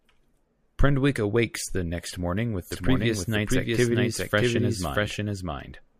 Prendick awakes the next morning with the previous night's activities fresh in his mind.